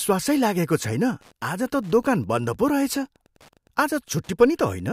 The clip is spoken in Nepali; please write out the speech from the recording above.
विश्वासै लागेको छैन आज त दोकान बन्द पो रहेछ! आज छुट्टी पनि त होइन।